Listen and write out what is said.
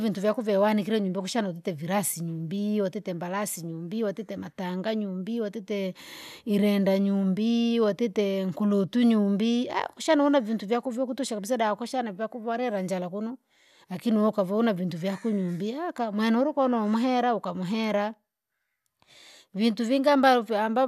vintu vyaku vyowanikire nyumba kusha vyote virasi nyumbii yotite mbalasi nyumbii watite watite matanga nyumbii watite, irenda nyumbii watite nkurutu nyumbii kushana una vintu vyako vyokutosha kabisa dakushana vyakuvwalela njala kuno. Lakini woukava vintu vyako nyumbii akaa! Mweneurikono umuhera ukamuhera, vintu vingi ambavyo